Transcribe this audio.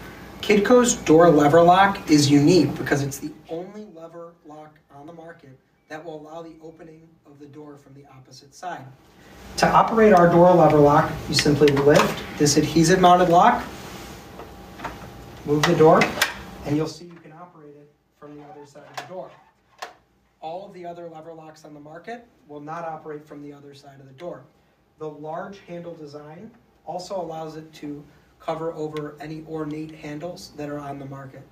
KidCo's door lever lock is unique because it's the only lever lock on the market that will allow the opening of the door from the opposite side. To operate our door lever lock, you simply lift this adhesive mounted lock, move the door, and you'll see you can operate it from the other side of the door. All of the other lever locks on the market will not operate from the other side of the door. The large handle design also allows it to cover over any ornate handles that are on the market.